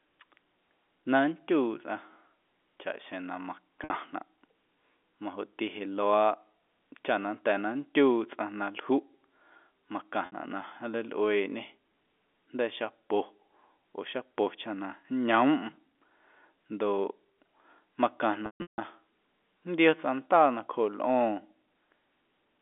Na nndyuuꞌ tsꞌaⁿ chaꞌxjeⁿ na macaⁿnaꞌ majoꞌti jeꞌ luaaꞌ chaꞌ na nnda̱a̱ na nndyuuꞌ tsꞌaⁿ na ljuꞌ macaⁿnaꞌ na nleilꞌueeꞌñê jnda̱a̱ xapo oo xapo chaꞌ na nñoomꞌm ndoꞌ macaⁿnaꞌ na nntio tsꞌaⁿ ndaa nacjooꞌ lꞌo̱o̱ⁿ,